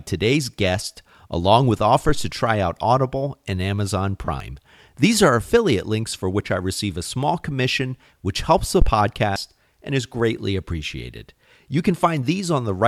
today's guest, along with offers to try out Audible and Amazon Prime. These are affiliate links for which I receive a small commission, which helps the podcast and is greatly appreciated. You can find these on the write